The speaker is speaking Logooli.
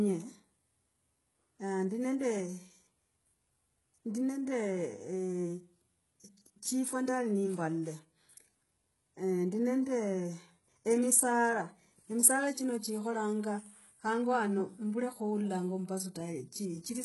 emikhonyaa ndi nende, ndi nende chifwa ndali nimbalile, ndi nende emisala emisala chikholanga hang ohana mbule khuula omumbasu tawe chili